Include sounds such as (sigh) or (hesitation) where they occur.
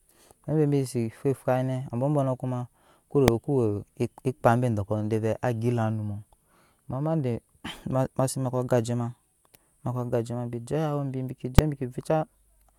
amma bebeh sesi faa efaai ne ambowbownɔ kuma kuwe ekpaa be dɔkɔ vɛɛ wa gyelan numɔ (hesitation) ma si neke agajema agajema bike je ayawo bike vija